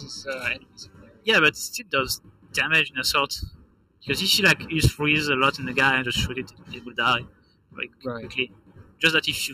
freezes uh, enemies in there. Yeah, but it still does damage in assault. Because if you like use freeze a lot in the guy and just shoot it, it will die very right. quickly. Just that if you